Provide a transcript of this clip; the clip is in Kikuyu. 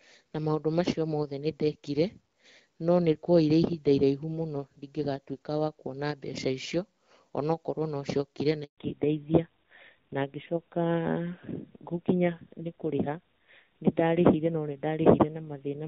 Na maũndũ macio mothe nĩndekire, no nĩkuoire ihinda iraihu mũno ndingĩgatuĩka wa kuona mbeca icio, onokorwo nociokire na ikĩndeithia. Na ngĩcoka gũkinya nĩ kũrĩha, nĩndarĩhire no nĩndarĩhire na mathĩna